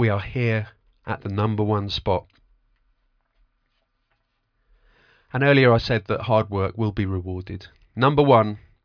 we are here at the number one spot. And earlier I said that hard work will be rewarded. Number one,